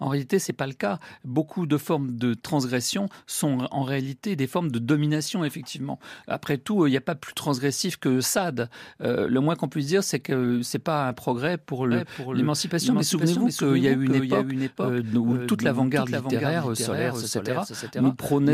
En réalité, c'est pas le cas. Beaucoup de formes de transgression sont en réalité des formes de domination, effectivement. Après tout, il n'y a pas plus transgressif que Sade. Euh, le moins qu'on puisse dire, c'est que c'est pas un progrès pour l'émancipation. Mais souvenez-vous qu'il y a eu une époque euh, où toute l'avant-garde littéraire, euh, Solaire, etc., nous prônait